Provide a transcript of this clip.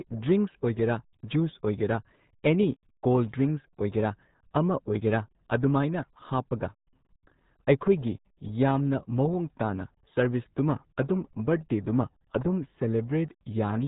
drinks ꯑꯣꯏꯒꯦꯔ juice ꯑꯣꯏꯒꯦꯔ any cold drink ꯑꯣꯏꯒꯦꯔꯥ ꯑꯃ ꯑꯣꯏꯒꯦꯔꯥ ꯑꯗꯨꯃꯥꯢꯅ ꯍꯥꯞꯄꯒ ꯑꯩꯈꯣꯏꯒꯤ ꯌꯥꯝꯅ ꯃꯑꯣꯡ ꯇꯥꯅ ꯁꯔꯚꯤꯁꯇꯨꯃ ꯑꯗꯨꯝ ꯕꯔꯊꯗꯦꯗꯨꯃ ꯑꯗꯨꯝ ꯁꯦꯂꯦꯕ꯭ꯔꯦꯠ ꯌꯥꯅꯤꯅ